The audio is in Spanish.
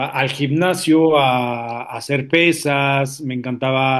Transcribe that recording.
a- al gimnasio a, a hacer pesas. Me encantaba,